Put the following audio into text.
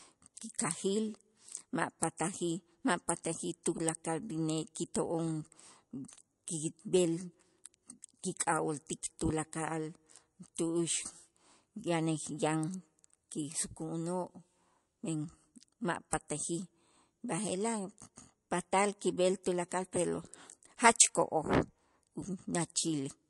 kikajil ma' patajij ma' patajij tulakal b'inee kito'on kib'el kik'a'ooltik tulakal tu'ux yanäj yan kisuku'unoo' men ma' patajij, b'aje'laj patal kib'el tulakal pero jach ko'oj naachil